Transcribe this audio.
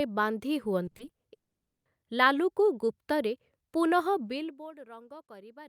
ବାନ୍ଧି ହୁଅନ୍ତି ଲାଲୁକୁ ଗୁପ୍ତରେ ପୁନଃ ବିଲବୋର୍ଡ଼ ରଙ୍ଗ କରିବାରେ